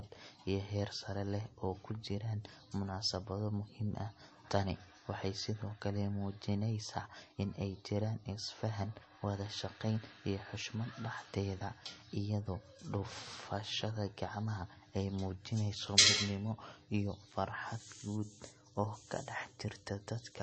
iyo heer sare leh oo ku jiraan munaasabado muhiim ah. Tani waxay sidoo kale muujinaysaa in ay jiraan isfahan, wada-shaqeyn, iyo xushmad dhexdeeda, iyadoo dhufashada gacmaha ay muujinayso midnimo iyo farxad guud oo ka dhex jirta dadka